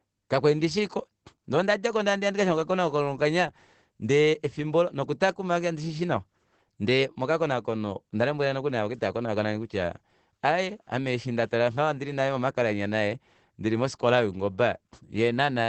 kakwali ndishiiko ndee ondadjako ndee handiya ndikashange okakonaakono kokokanya ndee efimbo olo nokutakuma nghikushi nawa ndee mokakakonaakono ondalombwela nokuli naava kwali tava konaakonange kutya aaye ame eshi ndatala ngaha ondili nale momakalanyana ndili mofikola youngoba yaenhana